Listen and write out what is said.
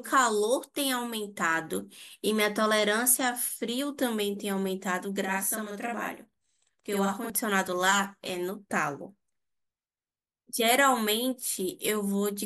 calor tem aumentado e minha tolerância a frio também tem aumentado graças ao meu trabalho. Porque o ar-condicionado lá é no talo. Geralmente eu vou de